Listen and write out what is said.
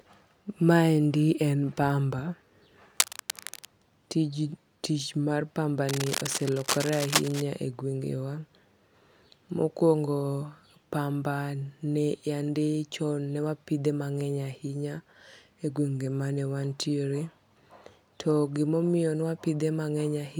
Maendi en pamba, tich mar pamba niendi oselokore ahinya e aluorawa, mokuongo pamba ne yande chan ne wapithe mange'ny ahinya e gwenge' ma wan tiere to gi ma omiyo newapithe mange'ny